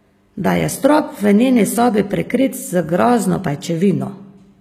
Da je strop v njeni sobi prekrit z grozno pajčevino.